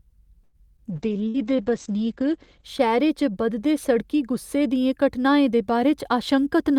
दिल्ली दे बसनीक शैह्‌रे च बधदे सड़की गुस्से दियें घटनाएं दे बारे च आशंकत